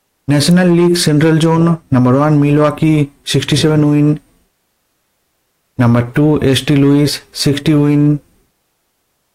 National League Central Zone number 1 Milwaukee 67 win. Number 2 ST Louis 60 win.